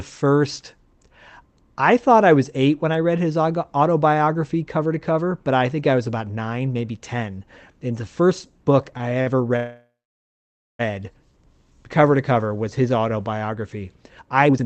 first. I thought I was eight when I read his autobiography cover to cover, but I think I was about nine, maybe 10. And the first book I ever read, cover to cover, was his autobiography. I was